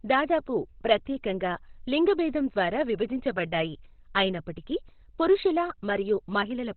దాదాపు ప్రత్యేకంగా లింగభేదం ద్వారా విభజించబడ్డాయి, అయినప్పటికీ పురుషుల మరియు మహిళల